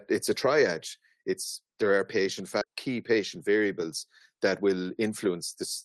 it's a triad. It's there are patient key patient variables that will influence this,